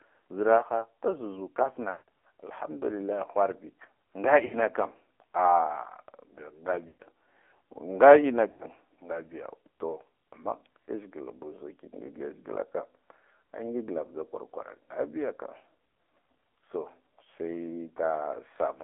zeraha nda zukarf na alhamdullahi khurbe, nga enna kam ah ngabiya nga enna kam ngabiya tuh amman yazegala buw saiki ngig yuzegalla kam ai ngig lava nda kwar kwar ngabiya kam so sai nda same